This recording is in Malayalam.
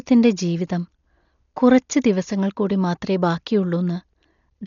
ജീവിതം കുറച്ച് ദിവസങ്ങൾ കൂടി മാത്രേ ബാക്കിയുള്ളൂന്ന്